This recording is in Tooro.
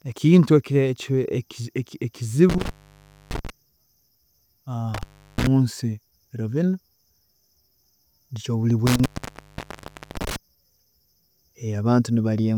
﻿Ekintu eki- ekizibu omunsi biro binu nekyoburi abantu nibarya